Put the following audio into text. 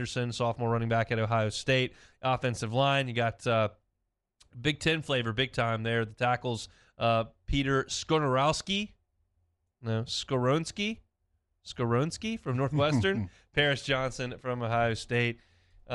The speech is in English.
Henderson, sophomore running back at Ohio State. Offensive line, you got uh, Big Ten flavor, big time there. The tackles, uh, Peter Skonorowski, no Skoronski, Skoronski from Northwestern. Paris Johnson from Ohio State.